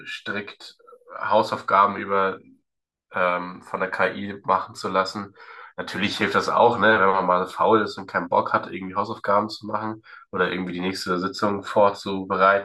strikt Hausaufgaben über ähm, von der KI machen zu lassen. Natürlich hilft das auch, ne, wenn man mal faul ist und keinen Bock hat, irgendwie Hausaufgaben zu machen oder irgendwie die nächste Sitzung vorzubereiten